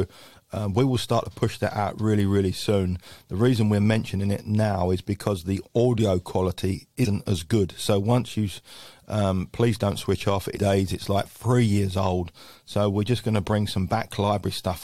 um, we will start to push that out really, really soon. The reason we're mentioning it now is because the audio quality isn't as good. So once you, um, please don't switch off. It's days. It's like three years old. So we're just going to bring some back library stuff